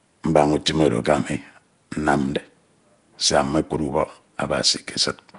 mbana utim oro eke ami nnamde siak mmekud ubọk Abasi ke esid.